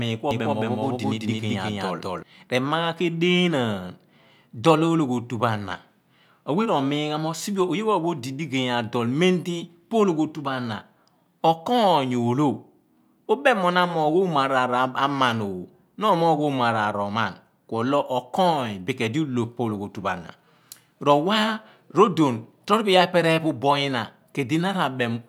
ke obem mo ophon odini digeny adol rema gha kedeenaan dol ologhotu pho ana awe romiin ghan mo siphe oye pho po pho odi digeny adol mem di pa ologhiotu pho ana okoony ololo ubem mo mo na amoogh oomo araar aman na omoogh ooma araar omen kuolo okoony bin ku idi illo pa ologhiotu pho ana ro wa rodon tor obo iyaar pho epe reephu bo nyina ku di na ra bem di